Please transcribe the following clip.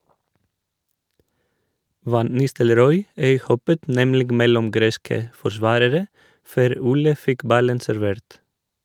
Van Nistelrooy øyhoppet nemlig mellom greske forsvarere, før Ole fikk ballen servert.